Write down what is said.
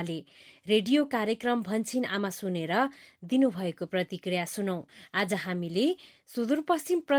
radio कार्यक्रम भन्छिन आमा सुनेर दिनुभएको प्रतिक्रिया सुनौ आज हामीले सुदूरपश्चिम